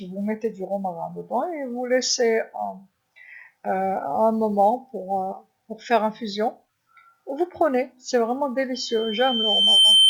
إكليل الجبل فيه و تخلوه مده باش يندمج، و تدو هو بزاف بنين، نحب إكليل الجبل.